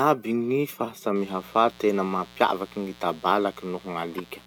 iaby gny fahasamihafa tena mampiavaky gny tabalaky noho gn'alika?